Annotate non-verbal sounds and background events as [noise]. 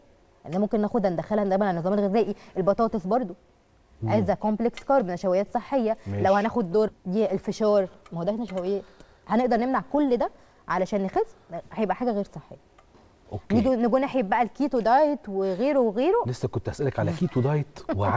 اللي يعني ممكن ناخدها ندخلها دايما على النظام الغذائي البطاطس برضو از كومبلكس كارب نشويات صحيه ماشي. لو هناخد ذره دي الفشار ما هو ده نشويات هنقدر نمنع كل ده علشان نخس هيبقى حاجه غير صحيه اوكي نيجي ناحيه بقى الكيتو دايت وغيره وغيره لسه كنت اسالك على كيتو دايت [laughs]